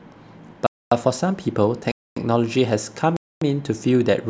but for some people technology has come in to fill that